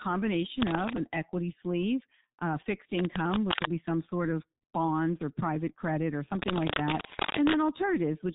combination of an equity sleeve, uh, fixed income, which will be some sort of bonds or private credit or something like that. And then alternatives, which